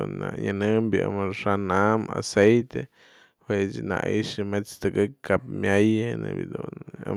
dun na'a nyanëbë amaxa'an aceite jue nä i'ixä me'ets tëkëkyë cap myayë nebya dun